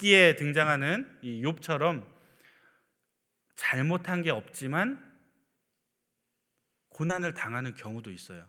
욥기에 등장하는 이 욥처럼 잘못한 게 없지만 고난을 당하는 경우도 있어요.